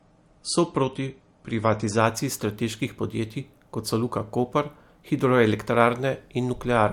So proti privatizaciji strateških podjetij, kot so Luka koper, hidroelektrarne in nuklearka.